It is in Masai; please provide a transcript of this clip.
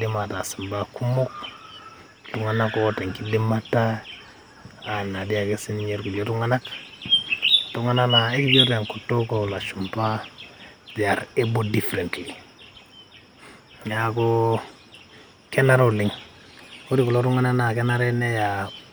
ataas imbaa kumok .Iltunganak oota enkidimata anaa ake irkulie tunganak . Iltunganak naa ekijo te enkutuk olashumba they are able different .Niaku kenare oleng , ore kulo tunganak kenare neya